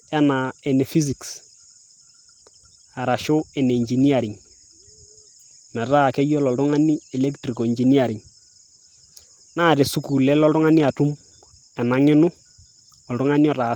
enaa ene physics arashu ene engineering metaa keyiolo oltung'ani electrical engineering naa tesukul elo oltung'ani atum ena ng'eno oltung'ani otaasa